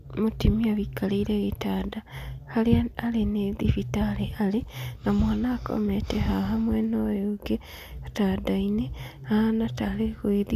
mũtumia wũikarĩire gĩtanda harĩa arĩ nĩ thibitarĩ arĩ, na mwana nĩakomete mwena ũyũ ũngĩ gĩtandainĩ ahana ta arĩ